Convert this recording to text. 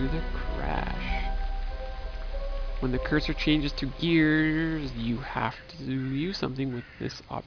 the crash. When the cursor changes to gears, you have to use something with this